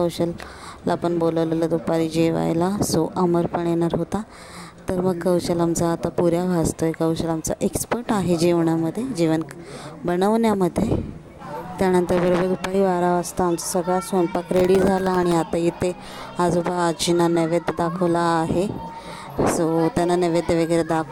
कौशल पण बोलवलेलं दुपारी जेवायला सो अमर पण येणार होता तर मग कौशल आमचा आता पुऱ्या भाजतो आहे कौशल आमचा एक्सपर्ट आहे जेवणामध्ये जेवण बनवण्यामध्ये त्यानंतर बरोबर दुपारी बारा वाजता आमचा सगळा स्वयंपाक रेडी झाला आणि आता इथे आजोबा आजींना नैवेद्य दाखवला आहे सो त्यांना नैवेद्य वगैरे दाखवून